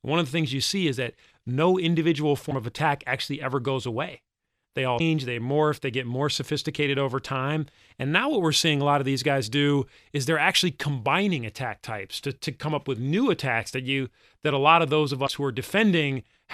One of the things you see is that no individual form of attack actually ever goes away. They all change, they morph, they get more sophisticated over time. And now what we're seeing a lot of these guys do is they're actually combining attack types to, to come up with new attacks that you that a lot of those of us who are defending